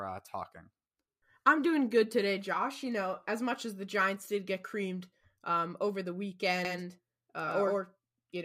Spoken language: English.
uh, talking. I'm doing good today, Josh. You know, as much as the Giants did get creamed um, over the weekend, uh, or you